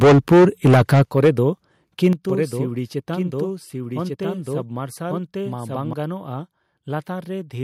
ᱵᱳᱞᱯᱩᱨ ᱮᱞᱟᱠᱟ ᱠᱚᱨᱮᱫ ᱾ ᱠᱤᱱᱛᱩ ᱥᱤᱣᱲᱤ ᱪᱮᱛᱟᱱ ᱫᱚ ᱚᱱᱛᱮ ᱥᱟᱵᱢᱟᱨᱥᱟᱞ ᱢᱟ ᱵᱟᱝ ᱜᱟᱱᱚᱜᱼᱟ ᱞᱟᱛᱟᱨ ᱨᱮ ᱫᱷᱤᱨᱤ